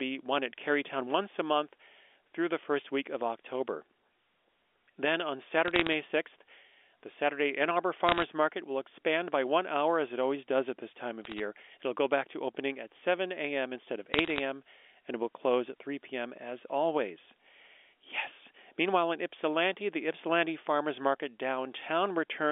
be one at Kerrytown once a month through the first week of October. Then, on Saturday, May 6th, the Saturday Ann Arbor Farmers Market will expand by one hour as it always does at this time of year. It'll go back to opening at 7 a.m. instead of 8 a.m., and it will close at 3 p.m. as always. Yes. Meanwhile, in Ypsilanti, the Ypsilanti Farmers Market downtown returns